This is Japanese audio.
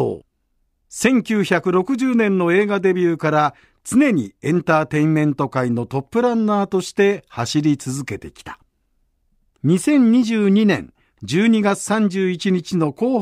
三1960年の映画デビューから常にエンターテインメント界のトップランナーとして走り続けてきた2022年12月31日の「紅